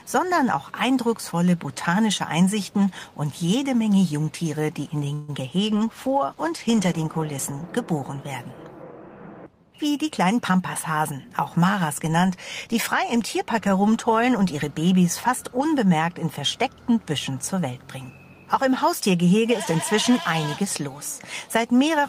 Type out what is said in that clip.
sondern auch eindrucksvolle botanische Einsichten und jede Menge Jungtiere, die in den Gehegen vor und hinter den Kulissen geboren werden wie die kleinen Pampashasen, auch Maras genannt, die frei im Tierpark herumtollen und ihre Babys fast unbemerkt in versteckten Büschen zur Welt bringen. Auch im Haustiergehege ist inzwischen einiges los. Seit mehreren